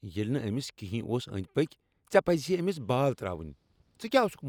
ییٚلہ نہٕ أمِس کٕہنۍ اوس أندۍ پٔکۍ ژے پزِہی أمِس بال تراوٕنۍ۔ ژٕ کیا اوسُکھ